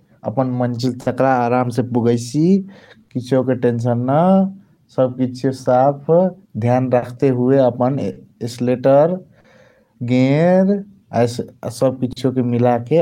अपना मजिल तकला आराम से पुगाईसी । कसियों के टेंशन न सब किसियों ढेन रखते हुया आपण स्लेटर गएर सब कसियों मिलके